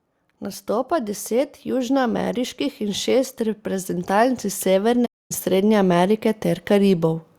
Nastopa deset južnoameriških in šest reprezentanc iz Severne in Srednje Amerike ter Karibov.